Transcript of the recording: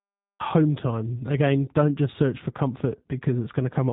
Home Time. Again, don't just search for Comfort because it's going to come up